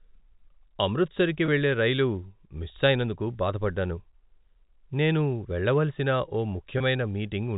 అమృత్సర్కి వెళ్లే రైలు మిస్ అయినందుకు బాధపడ్డాను, నేను వెళ్ళవలసిన ఓ ముఖ్యమైన మీటింగ్